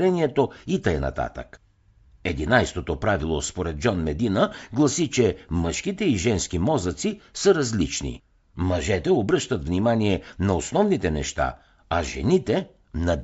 настроението и т.н. Единайстото правило според Джон Медина гласи, че мъжките и женски мозъци са различни. Мъжете обръщат внимание на основните неща, а жените – на